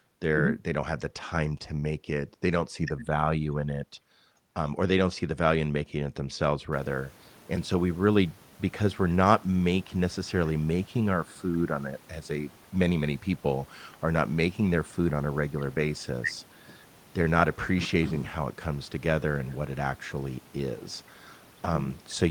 Mm-hmm. They're mm-hmm. they don't have the time to make it. They don't see the value in it, um, or they don't see the value in making it themselves rather. And so we really because we're not make necessarily making our food on it as a many many people are not making their food on a regular basis they're not appreciating how it comes together and what it actually is um, so